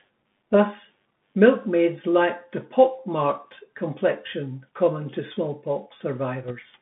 Thus, milkmaids lacked the "pockmarked" complexion common to smallpox survivors.